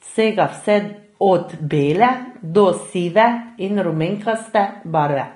sega vse od bele do sive in rumenkaste barve.